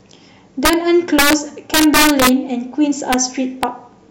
Dunearn Close Campbell Lane and Queen Astrid Park